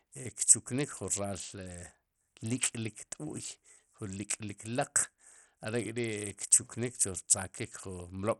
e kchuknik jun raal lik'lik t'u'y jun lik'lik laq are' kchuknik chu rtzakik jun mlob'